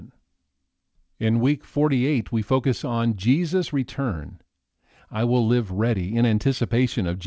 In week 48, we focus on Jesus' return. I will live ready in anticipation of